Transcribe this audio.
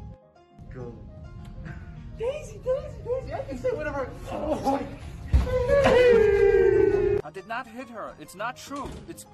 Go. Daisy, Daisy, Daisy, I can say whatever. Oh. I did not hit her. It's not true. It's